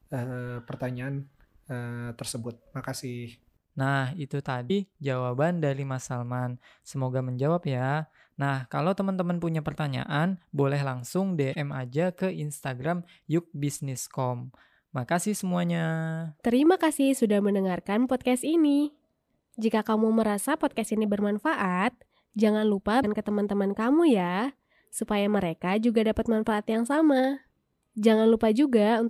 uh, pertanyaan uh, tersebut. Makasih. Nah, itu tadi jawaban dari Mas Salman. Semoga menjawab ya. Nah, kalau teman-teman punya pertanyaan, boleh langsung DM aja ke Instagram yukbisniscom. Makasih semuanya. Terima kasih sudah mendengarkan podcast ini. Jika kamu merasa podcast ini bermanfaat, jangan lupa ke teman-teman kamu ya, supaya mereka juga dapat manfaat yang sama. Jangan lupa juga